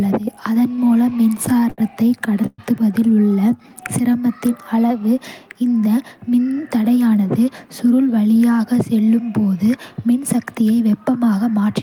உள்ளது (அதன் மூலம் மின்சாரத்தை கடத்துவதில் உள்ள சிரமத்தின் அளவு) இந்த மின்தடையானது சுருள் வழியாக செல்லும் போது மின் சக்தியை வெப்பமாக